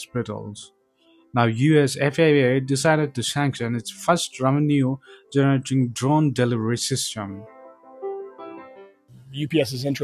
hospitals. Now US FAA decided to sanction its first revenue generating drone delivery system. UPS's